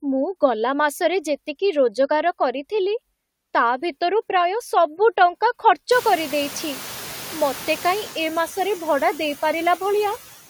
ମୁଁ ଗଲା ମାସରେ ଯେତିକି ରୋଜଗାର କରିଥିଲି ତା' ଭିତରୁ ପ୍ରାୟ ସବୁ ଟଙ୍କା ଖର୍ଚ୍ଚ କରିଦେଇଛି । ମତେ କାଇଁ ଏ ମାସରେ ଭଡ଼ା ଦେଇପାରିଲା ଭଳିଆ